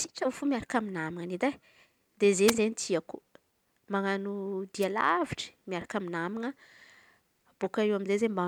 sitrany fô miaraka amy naman̈a edy e. De zey izen̈y tiako manan̈o dia lavitry miaraka amy naman̈a bôaka eo amizay izen̈y mba